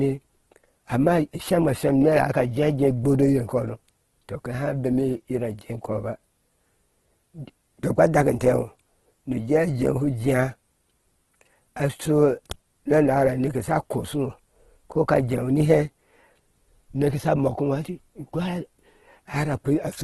amma sheme shem ni jea jee egbodo yome kɔno tɔ ke haŋebemi yie ira jei ikɔba udokpa a dak entee ŋo nuje aje ŋo shu jea a shu na hɛɛ uneke ye sha moki iŋo ate gɔa ara akpe ashu